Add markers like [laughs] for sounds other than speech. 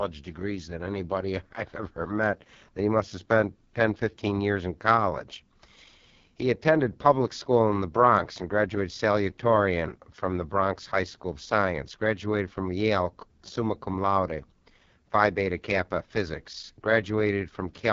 degrees than anybody [laughs] I've ever met, that he must have spent 10, 15 years in college. He attended public school in the Bronx and graduated salutatorian from the Bronx High School of Science, graduated from Yale summa cum laude, Phi Beta Kappa Physics, graduated from